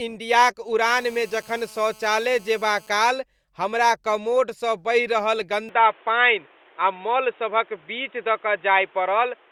इण्डियाक उड़ानमे जखन शौचालय जेबाकाल हमरा कमोडसँ बहि रहल गन्दा पानि आ मल सभक बीच दऽ कऽ जाय पड़ल